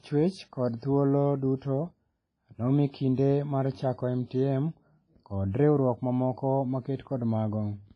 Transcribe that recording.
chuech kod thuolo duto nomikinde mar chako MTM kod riwruok mamoko maket kod mago.